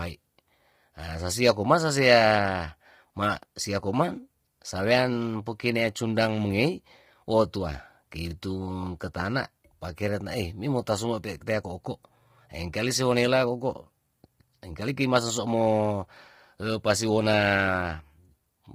pai sasia koma sasea ma' sia koma sawean pukine cundang mengi wotua itung ketana pakeren nae mimo satomo paitea ko oko' lengkali somonela oko' lengkali kimasoso' mo pasiona